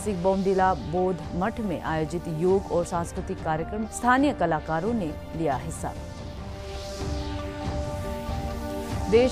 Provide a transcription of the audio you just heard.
बोमडिला बोध मठ में आयोजित योग और सांस्कृतिक कार्यक्रम स्थानीय कलाकारों ने लिया हिस्सा देश